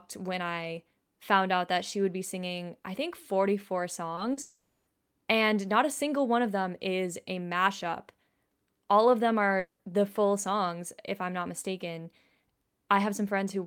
when I found out that she would be singing, I think, 44 songs. And not a single one of them is a mashup. All of them are the full songs, if I'm not mistaken. I have some friends who